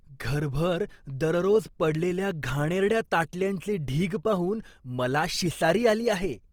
घरभर दररोज पडलेल्या घाणेरड्या ताटल्यांचे ढीग पाहून मला शिसारी आली आहे.